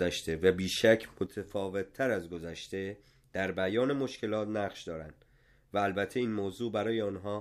گذشته و بیشک تر از گذشته در بیان مشکلات نقش دارند و البته این موضوع برای آنها